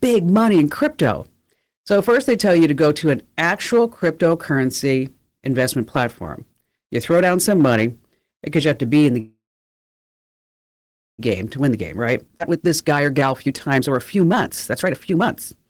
big money in crypto? So first they tell you to go to an actual cryptocurrency investment platform. You throw down some money because you have to be in the game to win the game, right? with this guy or gal a few times over a few months. That's right, a few months.